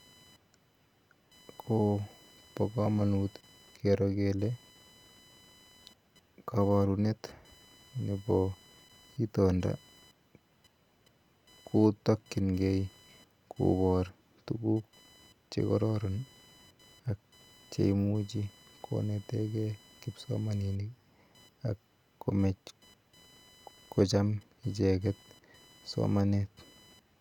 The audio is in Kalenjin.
Ko bokomanut keri kele kabarunet nebo itonda kotakchingei kobar tukuk chekororon. Atio imuchi konetegei kipsomaninik ak komachkocham icheket somanet.